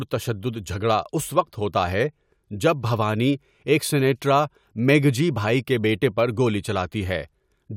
پرتشدد جھگڑا اس وقت ہوتا ہے جب بھوانی، ایک سنیڑا، میگھجی بھائی کے بیٹے پر گولی چلاتی ہے،